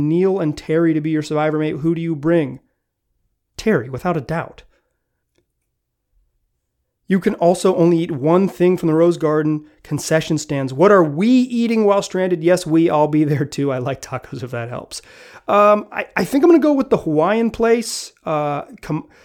Neil and Terry to be your survivor mate. Who do you bring? Terry, without a doubt. You can also only eat one thing from the Rose Garden concession stands. What are we eating while stranded? Yes, we. I'll be there too. I like tacos if that helps. Um, I, I, think I'm going to go with the Hawaiian place. Uh, com-